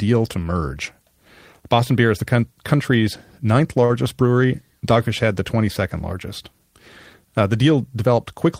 deal to merge. Boston Beer is the con- country's ninth largest brewery, Dogfish Head, the 22nd largest. Uh, the deal developed quickly